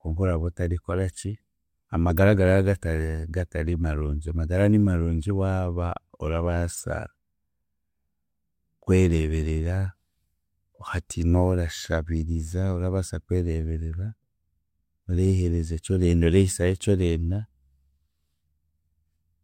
konka oraba otarakoraki, amagara gara gatara gatari marungi. Amagara nimarungi waaba orabaasa kwereeberera, hatiine ou orashabiiriza, orabaasa kwereeberera, oreeheereza eki orenda, oreehisaho eky'orenda